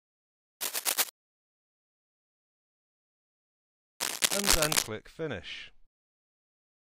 and then click Finish.